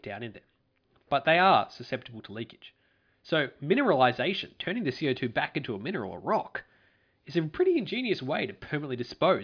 down in there. But they are susceptible to leakage. So, mineralization, turning the CO2 back into a mineral or rock, is a pretty ingenious way to permanently dispose